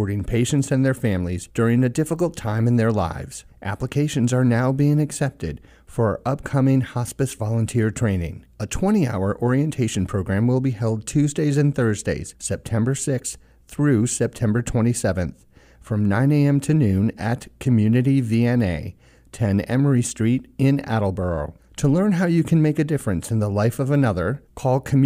patients and their families during a difficult time in their lives. Applications are now being accepted for our upcoming hospice volunteer training. A 20 hour orientation program will be held Tuesdays and Thursdays, September 6th through September 27th, from 9 a.m. to noon at Community VNA 10 Emery Street in Attleboro. To learn how you can make a difference in the life of another, call